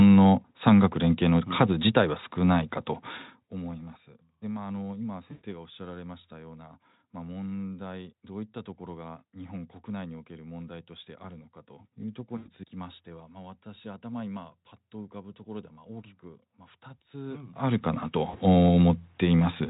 の産学連携の数自体は少ないかと思います。で、まあ、あの、今先生がおっしゃられましたような、まあ、問題、どういったところが日本国内における問題としてあるのかというとこつきましては、まあ、私頭今パッと浮かぶところでまあ大きくまあ2つあるかなと思っています。